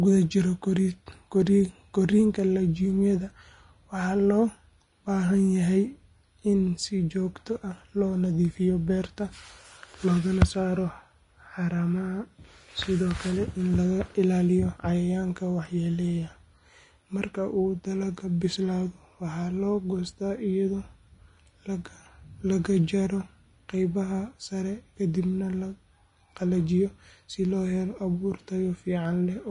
jiro korriinka legume-yada waxaa loo baahan yahay in si joogto ah loo nadiifiyo beerta loogana saaro haramaha sidoo kale in laga ilaaliyo cayayaanka waxyeelleeya. Marka uu dalagga bislaado waxaa la goostaa iyadoo laga jarayo qaybaha sare kadibna la qalajiyo si loo helo abuur tayo fiican leh.